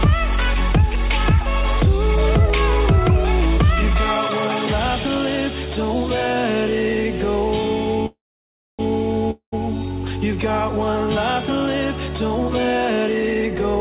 We've got one life to live, don't let it go